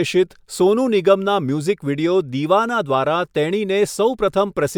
નિર્દેશિત સોનુ નિગમના music video 'Deewana' દ્વારા તેણીને સૌપ્રથમ